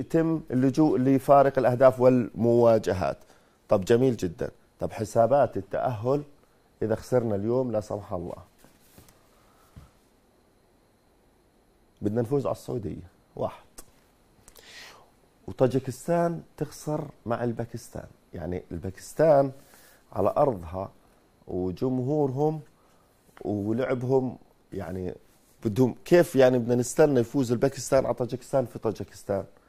يتم اللجوء لفارق الأهداف والمواجهات طب جميل جدا طب حسابات التأهل إذا خسرنا اليوم لا سمح الله بدنا نفوز على السعودية واحد وطاجكستان تخسر مع الباكستان يعني الباكستان على ارضها وجمهورهم ولعبهم يعني بدهم كيف يعني بدنا نستنى يفوز الباكستان على طاجكستان في طاجكستان